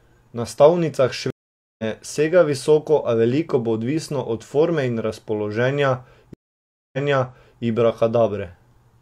Na stavnicah Švedska ne sega visoko, a veliko bo odvisno od forme in razpoloženja Ibrakadabre.